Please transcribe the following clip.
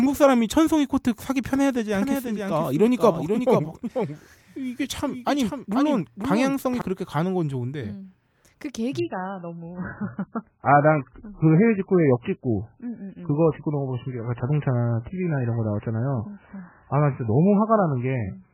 중국 사람이 천송이 코트 사기 편해야 되지 않겠습니까? 이러니까 막 그냥 이게 참 아니 물론 방향성이 그렇게 가는 건 좋은데 음. 그 계기가 음. 너무 아난그 그 해외 직구에 역직구 음, 음, 그거 직구 넘어가고 싶은 게 아까 자동차나 TV나 이런 거 나왔잖아요. 아 나 진짜 너무 화가 나는 게